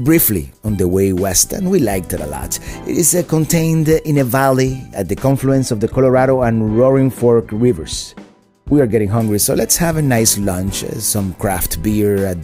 briefly on the way west and we liked it a lot. It is uh, contained in a valley at the confluence of the Colorado and Roaring Fork rivers we are getting hungry, so let's have a nice lunch, uh, some craft beer at